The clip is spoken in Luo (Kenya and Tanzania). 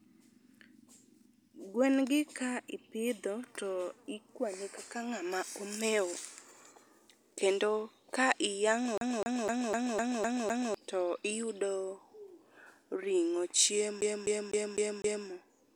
Gwen gi ka ipidho to ikwani kaka ng'ama omew. Kendo ka iyang'ogi to iyudo ring'o chiemo.